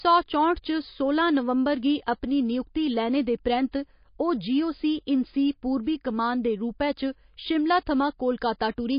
सौ चौंठ च सोलां नवंबर गी अपनी नियुक्ति लैने दे परैंत्त ओह्‌‌ जीओसी इन सी पूर्बी कमान दे रूपै च शिमला थमां कोलकाता टुरी